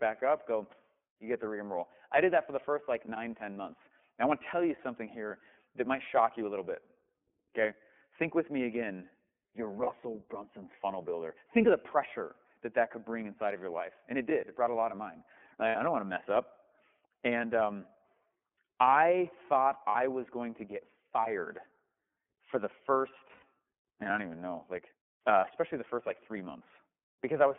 back up, go, you get the rig and roll. I did that for the first like nine, ten months. Now I want to tell you something here that might shock you a little bit. Okay? Think with me again. You're Russell Brunson's funnel builder. Think of the pressure that that could bring inside of your life. And it did. It brought a lot of mine. I don't want to mess up. And um, I thought I was going to get fired for the first, I don't even know, like, uh, especially the first like three months. Because I was